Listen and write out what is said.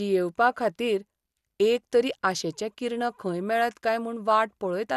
जियेवपाखातीर एक तरी आशेचें किर्ण खंय मेळत काय म्हूण वाट पळयत